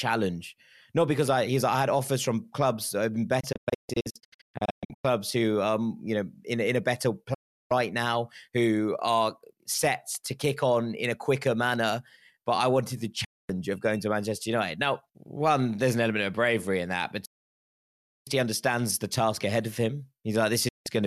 challenge not because I he's I had offers from clubs uh, in better places, um, clubs who um you know in in a better place right now who are set to kick on in a quicker manner. But I wanted the challenge of going to Manchester United. Now, one, there's an element of bravery in that, but he understands the task ahead of him. He's like, this going to